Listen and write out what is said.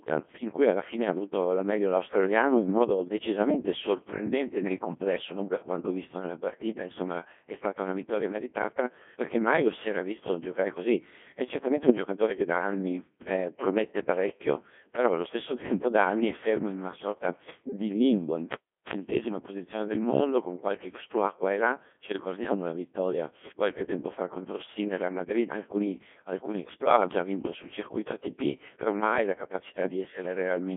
in cui alla fine ha avuto la meglio l'australiano in modo decisamente sorprendente nel complesso, non per quanto visto nella partita, insomma è stata una vittoria meritata perché mai lo si era visto giocare così. È certamente un giocatore che da anni eh, promette parecchio, però allo stesso tempo da anni è fermo in una sorta di limbo intorno centesima posizione del mondo con qualche qualche exploit qua e là, ci ricordiamo la vittoria qualche tempo fa contro Sinner a Madrid, alcuni, alcuni exploit, ha già vinto sul circuito ATP, però mai la capacità di essere realmente